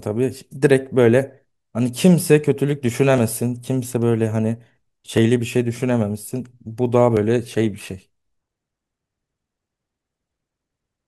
tabii direkt böyle hani kimse kötülük düşünemesin. Kimse böyle hani şeyli bir şey düşünememişsin. Bu daha böyle şey bir şey.